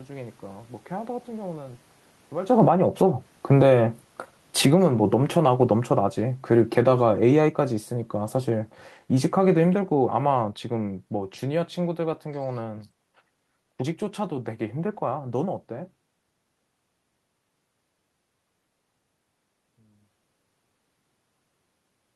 중이니까 뭐 캐나다 같은 경우는 개발자가 많이 없어. 근데 지금은 뭐 넘쳐나고 넘쳐나지. 그리고 게다가 AI까지 있으니까 사실 이직하기도 힘들고 아마 지금 뭐 주니어 친구들 같은 경우는 구직조차도 되게 힘들 거야. 너는 어때? 음,